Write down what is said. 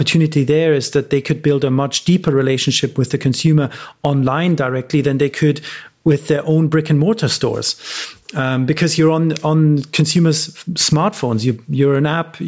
opportunity there is that they could build a much deeper relationship with the consumer online directly than they could with their own brick and mortar stores. Um, because you're on on consumers' smartphones, you, you're an app.